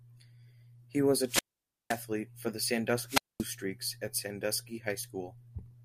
He was athlete for the Sandusky Streaks at Sandusky High School.